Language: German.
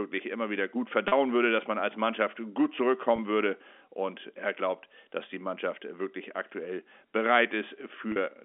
wirklich immer wieder gut verdauen würde, dass man als Mannschaft gut zurückkommen würde. Und er glaubt, dass die Mannschaft wirklich aktuell bereit ist ist für